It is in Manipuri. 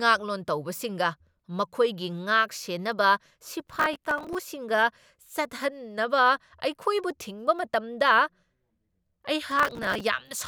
ꯂꯩꯉꯥꯛꯂꯣꯟ ꯇꯧꯕꯁꯤꯡꯒ ꯃꯈꯣꯏꯒꯤ ꯉꯥꯛꯁꯦꯟꯅꯕ ꯁꯤꯐꯥꯏ ꯀꯥꯡꯕꯨꯁꯤꯡꯒ ꯆꯠꯍꯟꯅꯕ ꯑꯩꯈꯣꯏꯕꯨ ꯊꯤꯡꯕ ꯃꯇꯝꯗ ꯑꯩꯍꯥꯛꯅ ꯌꯥꯝꯅ